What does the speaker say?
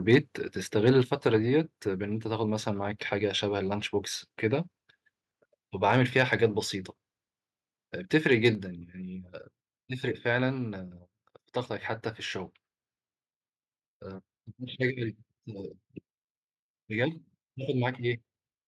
البيت تستغل الفتره ديت بان انت تاخد مثلا معاك حاجه شبه اللانش بوكس كده وبعامل فيها حاجات بسيطه بتفرق جدا يعني بتفرق فعلا آه، في طاقتك حتى في الشغل آه، مش حاجة بجد بتاخد معاك ايه